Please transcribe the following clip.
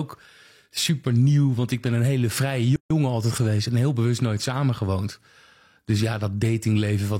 ook super nieuw, want ik ben een hele vrije jongen altijd geweest en heel bewust nooit samengewoond. Dus ja, dat datingleven wat